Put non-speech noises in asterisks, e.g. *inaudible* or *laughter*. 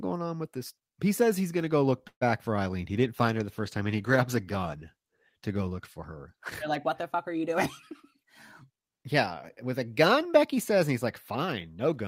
going on with this. He says he's going to go look back for Eileen. He didn't find her the first time, and he *laughs* grabs a gun to go look for her. They're like, what the fuck are you doing? *laughs* yeah, with a gun, Becky says, and he's like, fine, no